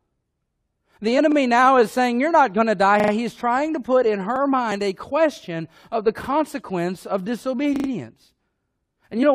The enemy now is saying, You're not going to die. He's trying to put in her mind a question of the consequence of disobedience. And you know